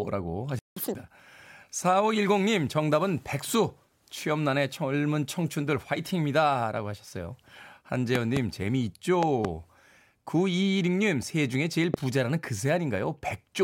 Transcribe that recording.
라고 하셨습니다. 4510님, 정답은 백수. 취업난의 젊은 청춘들 화이팅입니다. 라고 하셨어요. 한재현님, 재미있죠. 9216님, 세 중에 제일 부자라는 그새 아닌가요?